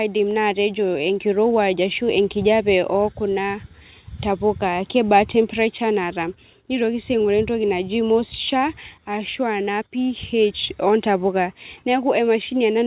kaidim naa atejo , enkirowuaj ashu enkijape okuna tapuka , kebaa temperature naata , nitoki sii ainguraa entoki naji moisture ashua naa ph ontapuka . Niaku emashini ena